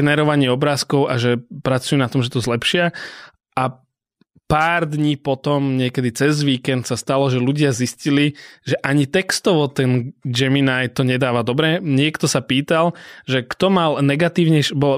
generovanie obrázkov a že pracujú na tom, že to zlepšia. A pár dní potom, niekedy cez víkend, sa stalo, že ľudia zistili, že ani textovo ten Gemini to nedáva dobre. Niekto sa pýtal, že kto mal negatívnejší, bolo,